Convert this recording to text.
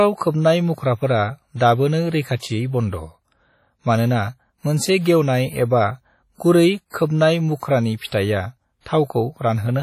खोबनाय मुख्राफोरा दाबोनो रैखाथियै बन्द', मानोना मोनसे गेवनाय एबा गुरै खोबनाय मुख्रानि फिथाइआ थावखौ रानहोनो